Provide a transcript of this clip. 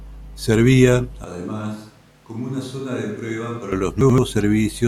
Servía, además, como una zona de prueba para los nuevos servicios